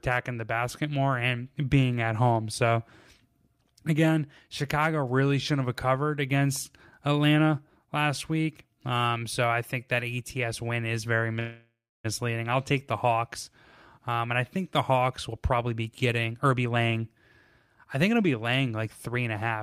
attacking the basket more and being at home. So, again, Chicago really shouldn't have covered against Atlanta last week. Um, so I think that ATS win is very misleading. I'll take the Hawks. Um, and I think the Hawks will probably be getting or be laying. I think it'll be laying like three and a half.